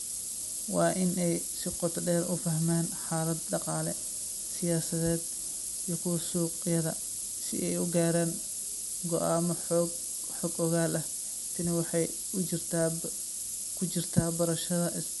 waa in ay si qoto dheer u fahmaan xaaladaha dhaqaale, siyaasadeed iyo kuwa suuqyada si ay u gaaraan go’aamo xog ogaal ah. Tani waxay ku jirtaa barashada